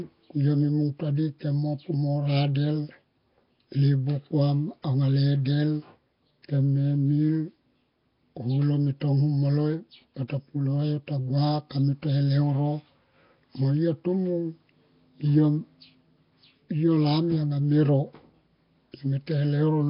koyo me munta di kem mo pu mo radel le bua kuam anga le del kem me holo me tong hum moloi kata pulo hua yo ta gua kame te leuro mo yo tomung yo lami anga me ro yo me te leuro